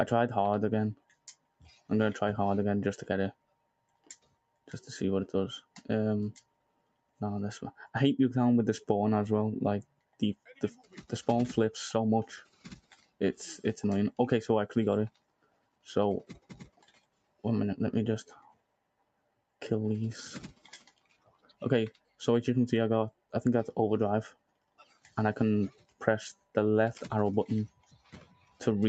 I tried hard again. I'm gonna try hard again just to get it, just to see what it does. Um, this one. I hate down with the spawn as well. Like the the the spawn flips so much. It's it's annoying. Okay, so I actually got it. So one minute, let me just kill these. Okay, so as you can see, I got I think that's overdrive, and I can press the left arrow button to